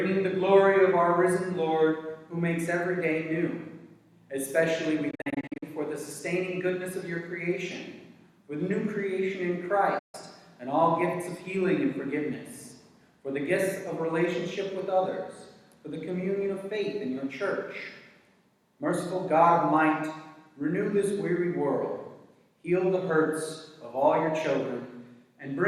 bringing the glory of our risen Lord, who makes every day new. Especially we thank you for the sustaining goodness of your creation, for the new creation in Christ, and all gifts of healing and forgiveness, for the gifts of relationship with others, for the communion of faith in your church. Merciful God might, renew this weary world, heal the hurts of all your children, and